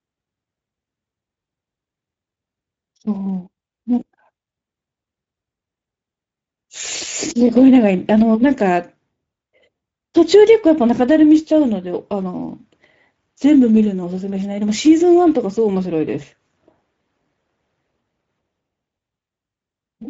そう。なすごい長い。あの、なんか、途中で結構やっぱ中だるみしちゃうので、あの、全部見るのをおすすめしない。でもシーズン1とかすごい面白いです。